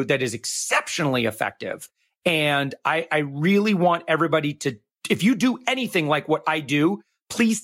that is exceptionally effective, and I, I really want everybody to, if you do anything like what I do, please